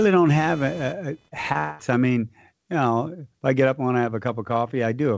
don't have habits. I mean, you know, if I get up and want to have a cup of coffee, I do.